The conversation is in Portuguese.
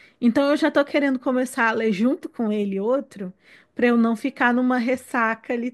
Então eu já tô querendo começar a ler junto com ele outro, pra eu não ficar numa ressaca